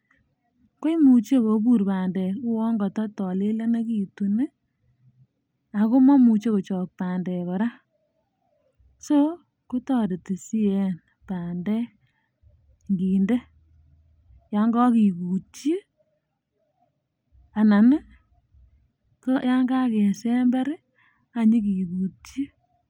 ko imuche kobur bandek uwon kata talelionekitun ago momuche kochok bandek koraa so kotoreti CAN bandek ikinde yon kakikutii anan ko yakesember ak nyikikutyi.